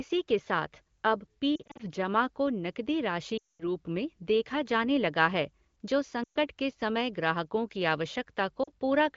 इसी के साथ अब पीएफ़ जमा को नकदी राशि रूप में देखा जाने लगा है, जो संकट के समय ग्राहकों की आवश्यकता को पूरा